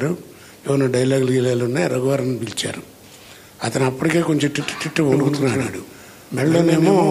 ఏమైనా డైలాగులు గీలాలు ఉన్నాయి రఘువారాన్ని పిలిచారు అతను అప్పటికే కొంచెం టిట్టు టిట్టు వణుకుతున్నాడు మెళ్ళోనేమో